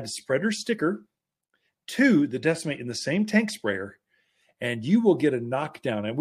spreader sticker to the decimate in the same tank sprayer, and you will get a knockdown. And